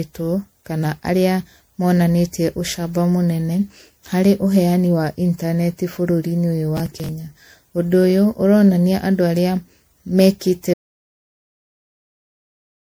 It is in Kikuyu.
kana arĩa monanĩtie ũcamba mũnene harĩ ũheani wa inaneti bũrũri-inĩ ũyu wa kenya. Ũndũ ũyũ ũronania andũ arĩa mekĩte mĩtambo